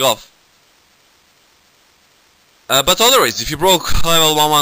off. Uh, but otherwise, if you broke level